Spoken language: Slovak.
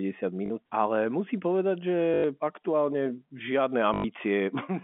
90 minút, ale musím povedať, že aktuálne žiadne ambície